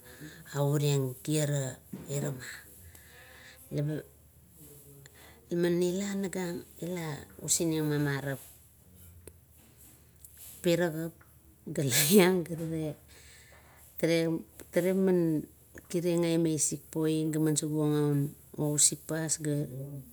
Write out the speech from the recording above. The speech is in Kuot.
avuralang. Kira irama eva, laman ila nagang ila usin ang ma piragap ga loap am, ga rale tale, tale, tare gan man kira ang me isik poing laman saguong ousik pas,